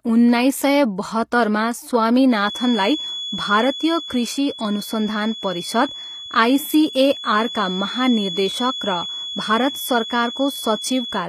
उन्नाइस सय बहत्तरमा स्वामीनाथनलाई भारतीय कृषि अनुसन्धान परिषद, आइसिएआरका महानिर्देशक र भारत सरकारको सचिवका